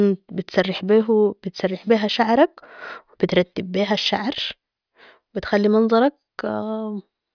بتسرح بيهو بتسرح بيها شعرك بترتب بيها الشعر بتخلي منظرك